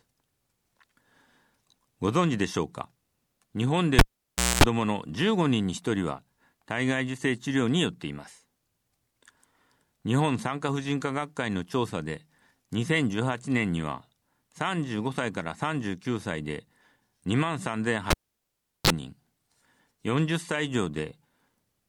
ご存知でしょうか日本で供の15人に1人は体外受精治療によっています。日本産科婦人科学会の調査で2018年には35歳から39歳で23,819人、40歳以上で